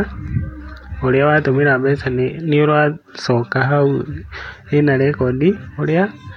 ũrĩa watũmĩra mbeca nĩ ũracoka hau hena rekondi ũrĩa